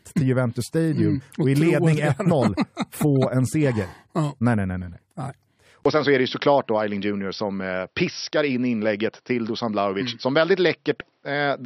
till Juventus Stadium mm, och, och i ledning 1-0 få en seger. Nej, nej, nej. nej. nej. Och sen så är det ju såklart då Eiling Junior som eh, piskar in inlägget till Dusan Blaovic mm. som väldigt läckert eh,